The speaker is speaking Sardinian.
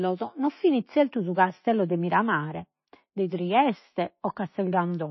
no fini zertu su Castello de Miramare de Trieste o Castel